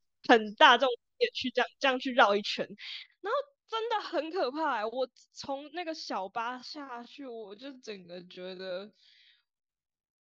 很大众也去这样这样去绕一圈。然后真的很可怕欸我从那个小巴下去，我就整个觉得，